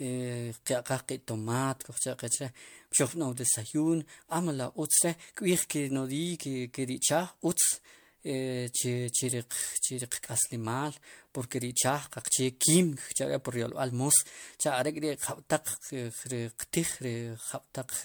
qya'qaaj qe'tomaat kujcha'qe che mxuj b'noy desayuun a mele utz re' kb'iij ke nodiiy ke ri ichaaj utz chi ri chi ri chiq k'aslimaal porque ri ichaaj qaqche ri kimico pur yolb'al moos sicha'are'k'ri' jab'taq riq tiij, ri jab'taq